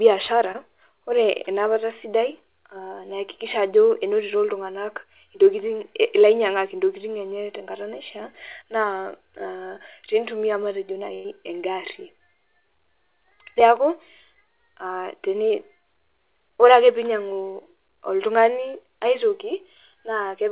tebiashara ore enapata sidai naakikisha ajo enotito iltung'anak intokiting ilainyang'ak intokiting enye tenkata naishaa, naa enitumia matejo nai egarri. Neeku, ore ake pinyang'u oltung'ani aitoki, naa